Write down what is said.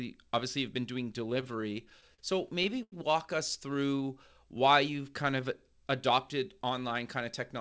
obviously you've been doing delivery. So maybe walk us through why you've kind of adopted online kind of technology